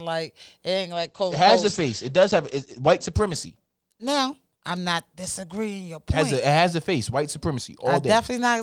like it ain't like COVID. It has a face. It does have it, white supremacy. Now I'm not disagreeing your point. It has a, it has a face. White supremacy. All I day. definitely